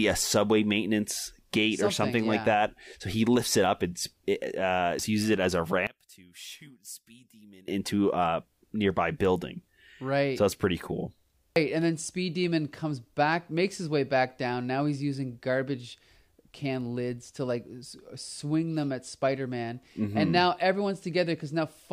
a subway maintenance gate something, or something yeah. like that. So he lifts it up, and uh, almost uses it as a ramp to shoot Speed Demon into a nearby building. Right. So that's pretty cool. Right, and then Speed Demon comes back, makes his way back down. Now he's using garbage can lids to like swing them at Spider-Man. Mm-hmm. And now everyone's together because now